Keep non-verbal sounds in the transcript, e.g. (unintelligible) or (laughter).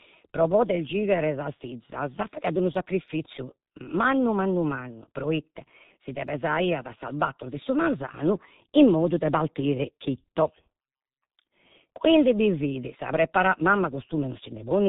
pro poder gighere sas fizas faghiat unu sacrifiziu mannu mannu mannu proite, sinde pesaiat a sas battor de su manzanu in modu de partire chito, quindi bi fit sa (unintelligible) mamma costume non si nde